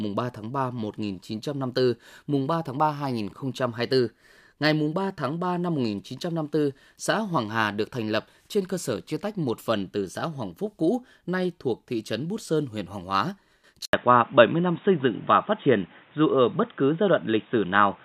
mùng 3 tháng 3 1954, mùng 3 tháng 3 2024. Ngày 3 tháng 3 năm 1954, xã Hoàng Hà được thành lập trên cơ sở chia tách một phần từ xã Hoàng Phúc cũ, nay thuộc thị trấn Bút Sơn, huyện Hoàng Hóa. Trải qua 70 năm xây dựng và phát triển, dù ở bất cứ giai đoạn lịch sử nào,